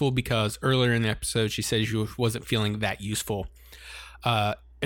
because earlier in the episode she said she wasn't feeling that useful. Uh,